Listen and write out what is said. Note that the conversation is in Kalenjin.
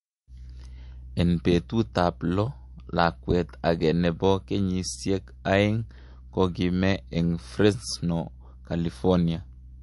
En petut ap lo, lakwet age nepo keyisiek aeg kokime en fresno California